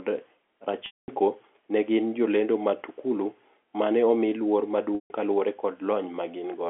Rachenko ne gin jolendo matukulu mane omi luor madung' kaluore kod lony magingodo.